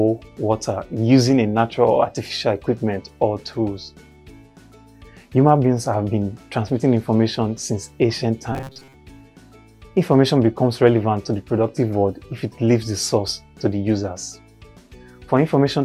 water, using a natural or artificial equipment or tools. Human beings have been transmitting information since ancient times information becomes relevant to the productive world if it leaves the source to the users. For information